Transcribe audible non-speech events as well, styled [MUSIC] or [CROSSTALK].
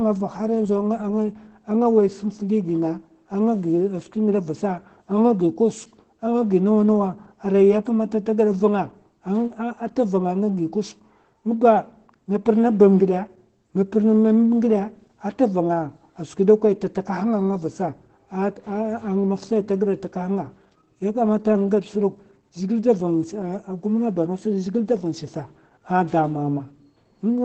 va haryanzu, a nga wai sam fili gi nga, a nga gi skwi gida vasa, a nga gi kwasuk a nga gi nawa nawa, arai yakamta ta gada vanga ata vanga nga gi kosuk, ngba nga pir na bam gida, nga pir na mèmè'ngida, ata vanga skwi dakwa ai ta takahanga vasa, ai ng maf ta gada takaha'nga è gad man ta gwats sdok a gumna ba zhègil da van shèfa a ndamama [HESITATION] ng